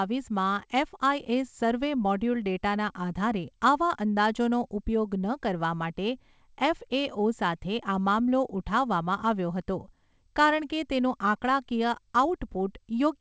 બાવીસમાં FIS survey module ડેટાના આધારે આવા અંદાજોનો ઉપયોગ ન કરવા માટે એફએઓ સાથે આ મામલો ઉઠાવવામાં આવ્યો હતો કારણ કે તેનું આંકડાકીય આઉટપુટ